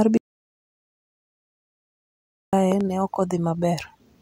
taye ne ok odhi maber